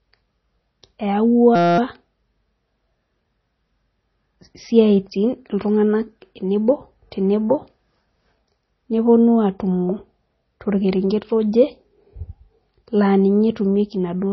eeyawua siatin iltunganak tenebo. nepuonu aatumo, torkerenket oje laa ninye netumieki inaduoo